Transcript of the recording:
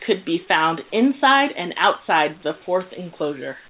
could be found inside and outside the fourth enclosure.